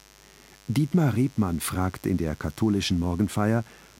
Dietmar Rebmann fragt in der katholischen Morgenfeier